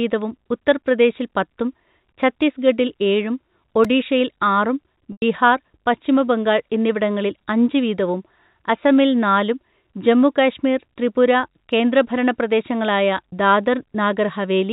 വീതവും, ഉത്തര്പ്രദേശില് പത്തും, ഛത്തീസ്ഗഢിൽ ഏഴും, ഒഡിഷയിൽ ആറും, ബീഹാർ , പശ്ചിമ ബംഗാൾ എന്നിവിടങ്ങളിൽ അഞ്ച് വീതവും, അസമിൽ നാലും, ജമ്മുകാശ്മീർ, ത്രിപുര, കേന്ദ്ര ഭരണ പ്രദേശങ്ങളായ ദാദർ നാഗർ ഹാവേലി,